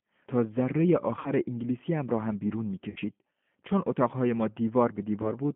تا ذره آخر انگلیسی هم را هم بیرون می کشید چون اتاقهای ما دیوار به دیوار بود